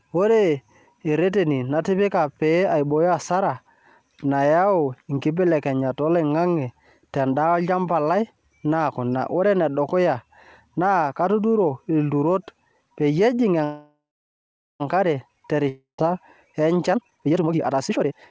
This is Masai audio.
Ore ireteni natipika pee aibooyo asara nayau inkibelekenyat olong'ang'e tendaa olchamba lai naa kuna ore enedukuya naa katuturo ilturot peyie ejing enkare terishata enchan peyie etumoki ataasishore